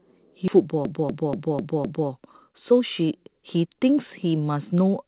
he football so she he thinks he must know